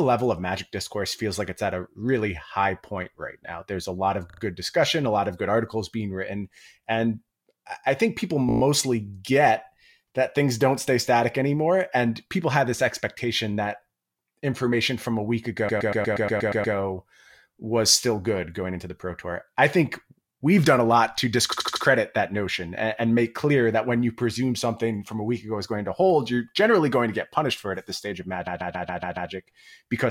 level of magic discourse feels like it's at a really high point right now. There's a lot of good discussion, a lot of good articles being written. And I think people mostly get that things don't stay static anymore. And people had this expectation that information from a week ago was still good going into the Pro Tour. I think we've done a lot to discredit that notion and, and, make clear that when you presume something from a week ago is going to hold, you're generally going to get punished for it at this stage of magic because